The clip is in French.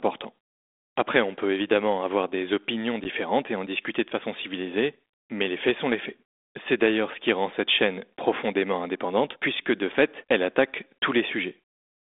importants. Après, on peut évidemment avoir des opinions différentes et en discuter de façon civilisée, mais les faits sont les faits. C'est d'ailleurs ce qui rend cette chaîne profondément indépendante, puisque de fait, elle attaque tous les sujets.